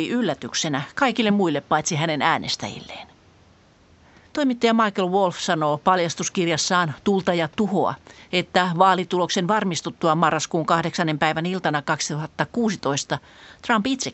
yllätyksenä kaikille muille paitsi hänen äänestäjilleen. Toimittaja Michael Wolff sanoo paljastuskirjassaan Tulta ja tuhoa, että vaalituloksen varmistuttua marraskuun kahdeksannen päivän iltana 2016 Trump itsekin